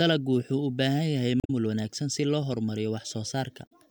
Dalaggu wuxuu u baahan yahay maamul wanaagsan si loo horumariyo wax soo saarka.